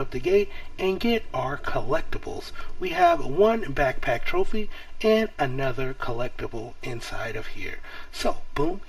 up the gate and get our collectibles. We have one backpack trophy and another collectible inside of here. So boom,